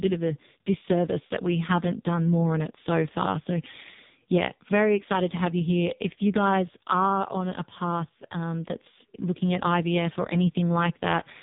bit of a disservice that we haven't done more on it so far. So, yeah, very excited to have you here. If you guys are on a path um, that's looking at IVF or anything like that,